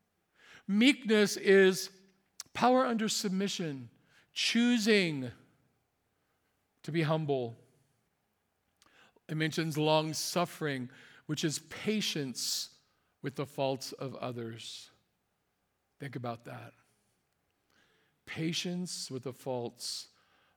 Meekness is power under submission, choosing to be humble. It mentions long suffering, which is patience with the faults of others. Think about that. Patience with the faults